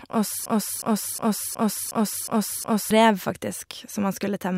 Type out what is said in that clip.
Og så rev, faktisk, som han skulle temme.